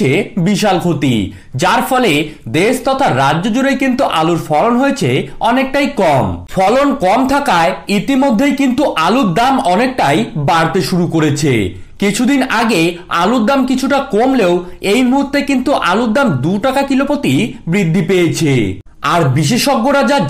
বিশাল ক্ষতি যার ফলে দেশ তথা রাজ্য জুড়ে কিন্তু আলুর ফলন হয়েছে অনেকটাই কম ফলন কম থাকায় ইতিমধ্যেই কিন্তু আলুর দাম অনেকটাই বাড়তে শুরু করেছে কিছুদিন আগে আলুর দাম কিছুটা কমলেও এই মুহূর্তে কিন্তু আলুর দাম দু টাকা কিলো প্রতি বৃদ্ধি পেয়েছে আর বিশেষজ্ঞরা যা